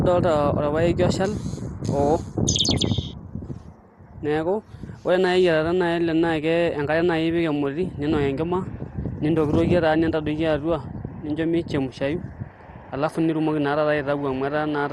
nadolta orpaeki oshal oo neeku ore naai eyiarata ele naa ke enkare naai ipik emoti niinok enkima nintokitokie taa nintadoiki atua nincho michemushiayu alafu nitumoki naa taata aitayu amu etaa